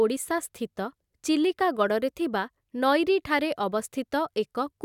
ଓଡ଼ିଶାସ୍ଥିତ ଚିଲିକା ଗଡ଼ରେ ଥିବା ନଈରୀଠାରେ ଅବସ୍ତିତ ଏକ